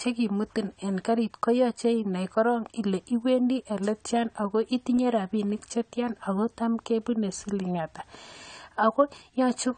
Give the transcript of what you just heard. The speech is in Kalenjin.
kimutin en karit ko yache inai koron ile iwendi ole tia ako itinye rapinik che tian ako cham kepune siling' ata. Ako yache